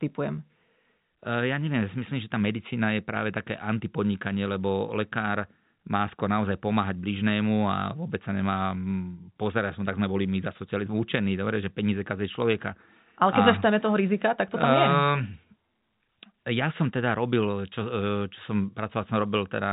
typujem. E, ja neviem, myslím, že tá medicína je práve také antipodnikanie, lebo lekár má skôr naozaj pomáhať bližnému a vôbec sa nemá pozerať, som, tak sme boli my za socializmu učení, dobre, že peníze kazej človeka. Ale keď sme v téme toho rizika, tak to tam je. Ehm, ja som teda robil, čo, e, čo som pracoval, som robil teda